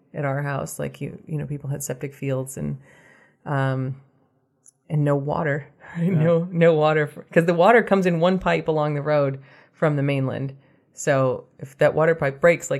at our house. Like you, you know, people had septic fields and um, and no water, yeah. no no water because the water comes in one pipe along the road from the mainland. So if that water pipe breaks, like